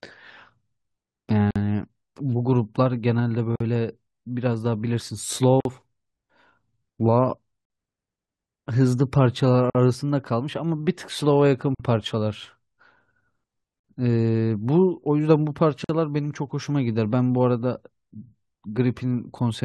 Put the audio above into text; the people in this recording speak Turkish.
Yani bu gruplar genelde böyle biraz daha bilirsin slow'la hızlı parçalar arasında kalmış ama bir tık slow'a yakın parçalar. Ee, bu o yüzden bu parçalar benim çok hoşuma gider. Ben bu arada Grip'in konserine